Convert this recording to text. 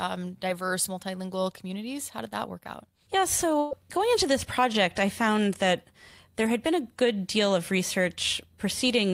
um, diverse multilingual communities? How did that work out? Yeah, so going into this project, I found that there had been a good deal of research preceding